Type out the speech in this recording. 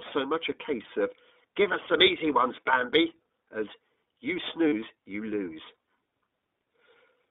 so much a case of, give us some easy ones, Bambi, as, you snooze, you lose.